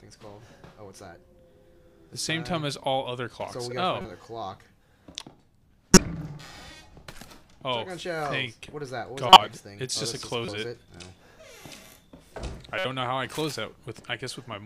thing's called. Oh, what's that? The same time as all other clocks. So we got oh. another clock. Oh, thank What is that? What God. That it's oh, just a close, close, it. it. No. I don't know how I close that with, I guess with my